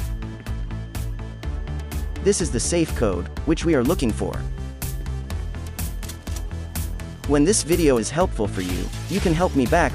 This is the safe code, which we are looking for. When this video is helpful for you, you can help me back